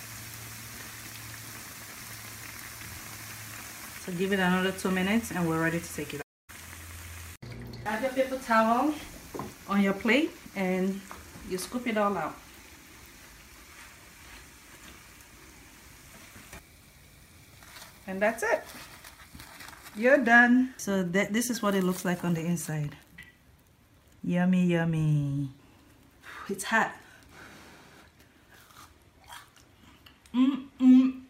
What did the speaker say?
So give it another two minutes and we're ready to take it Add your paper towel on your plate and you scoop it all out. And that's it. You're done. So th this is what it looks like on the inside. Yummy, yummy it's hot. Mm, mm,